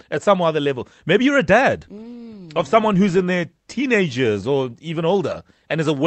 at some other level. Maybe you're a dad mm. of someone who's in their teenagers or even older and is